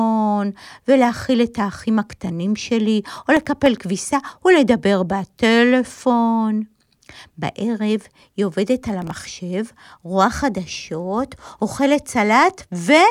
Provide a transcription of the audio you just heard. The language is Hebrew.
ולהכיל את האחים הקטנים שלי, או לקפל כביסה, או לדבר בטלפון. בערב היא עובדת על המחשב, רואה חדשות, אוכלת סלט